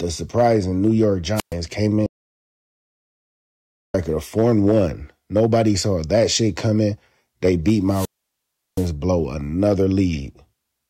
surprising New York Giants came in record of four and one. Nobody saw that shit coming. They beat blow another lead.